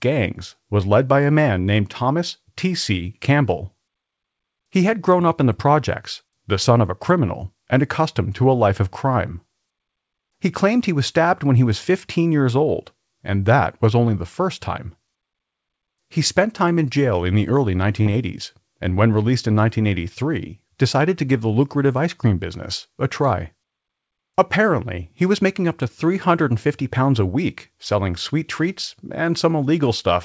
gangs was led by a man named Thomas T.C. Campbell. He had grown up in the projects, the son of a criminal, and accustomed to a life of crime. He claimed he was stabbed when he was 15 years old, and that was only the first time. He spent time in jail in the early 1980s, and when released in 1983, decided to give the lucrative ice cream business a try. Apparently, he was making up to 350 pounds a week selling sweet treats and some illegal stuff